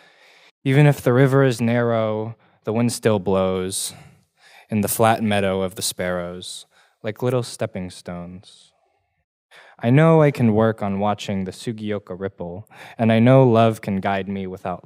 Even if the river is narrow, the wind still blows in the flat meadow of the sparrows, like little stepping stones. I know I can work on watching the Sugioka ripple, and I know love can guide me without